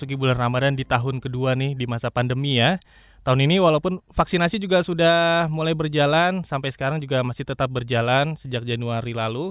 bulan Ramadan di tahun kedua nih di masa pandemi ya. Tahun ini walaupun vaksinasi juga sudah mulai berjalan sampai sekarang juga masih tetap berjalan sejak Januari lalu,